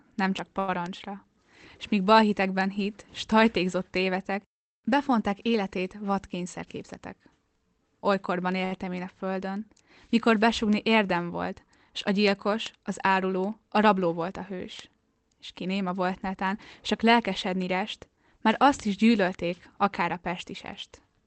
nem csak parancsra. És míg balhitekben hitt, stajtékzott tévetek, befonták életét vadkényszer képzetek. Olykorban éltem én a földön, mikor besugni érdem volt, s a gyilkos, az áruló, a rabló volt a hős és ki néma volt netán, csak lelkesedni rest, már azt is gyűlölték, akár a pestisest.